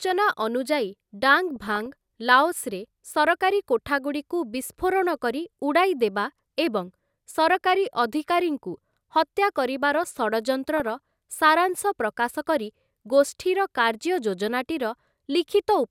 ସୂଚନା ଅନୁଯାୟୀ, Dang Vang, ଲାଓସ୍‌ରେ ସରକାରୀ କୋଠାଗୁଡ଼ିକୁ ବିସ୍ଫୋରଣ କରି ଉଡ଼ାଇ ଦେବା ଏବଂ ସରକାରୀ ଅଧିକାରୀଙ୍କୁ ହତ୍ୟା କରିବାର ଷଡ଼ଯନ୍ତ୍ରର ସାରାଂଶ ପ୍ରକାଶ କରି ଗୋଷ୍ଠୀର କାର୍ଯ୍ୟ ଯୋଜନାଟିର ଲିଖିତ